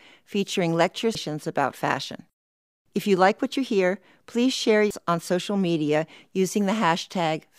featuring lectures conversations about fashion. If you like what you hear, please share your on social media using the hashtag